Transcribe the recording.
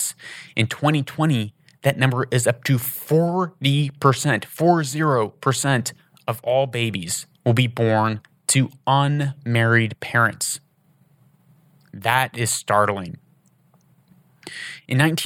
In 2020, that number is up to 40%, 40% of all babies will be born to unmarried parents. That is startling. In